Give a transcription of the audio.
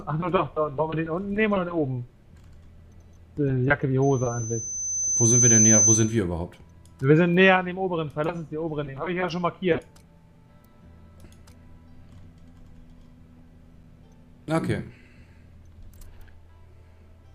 Ach, nur doch, da. Wollen wir den unten nehmen oder den oben? Die Jacke wie Hose eigentlich. Wo sind wir denn näher? Wo sind wir überhaupt? Wir sind näher an dem oberen. Verlass uns den oberen nehmen. Habe ich ja schon markiert. Okay.